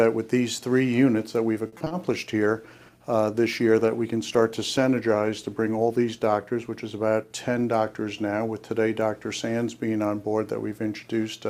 that with these three units that we've accomplished here uh, this year that we can start to synergize to bring all these doctors, which is about 10 doctors now, with today Dr. Sands being on board that we've introduced